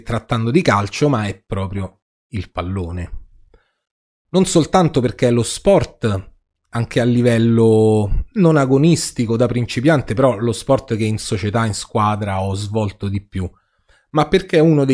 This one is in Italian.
trattando di calcio, ma è proprio il pallone. Non soltanto perché è lo sport, anche a livello non agonistico da principiante, però lo sport che in società, in squadra ho svolto di più, ma perché è uno dei